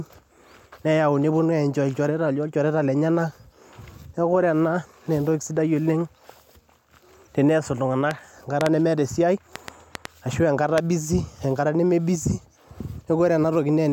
neayau neponu aenjoi ilchoreta loo irchoreta lenyena neaku ore ena naa entoki sidai oleng teneas irtunganak inkata nemeeta esiaii ashu enkata nemee busy naaku enetipat